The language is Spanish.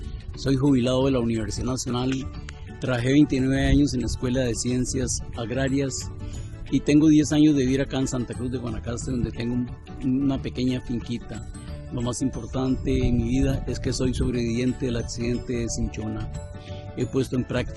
soy jubilado de la Universidad Nacional, trabajé 29 años en la Escuela de Ciencias Agrarias y tengo 10 años de vivir acá en Santa Cruz de Guanacaste donde tengo una pequeña finquita. Lo más importante en mi vida es que soy sobreviviente del accidente de Cinchona he puesto en práctica